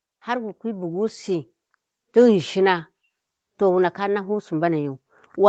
har wu kwi bugu-Si ti Ghinshina to wu ndak nahusi mbanayu,